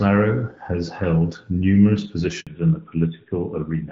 McSlarrow has held numerous positions in the political arena.